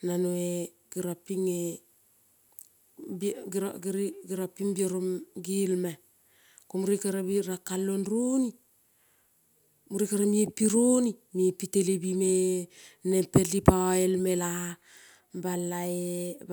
Nanoe gerion pin gelma bi gere gerionpin gelma ko mure kere rankalon roni mure kere mienpi roni miempi telebi me nempel i po elmela bala